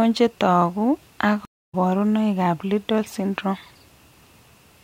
chetogu ak kaborunoik ab Liddle syndrome?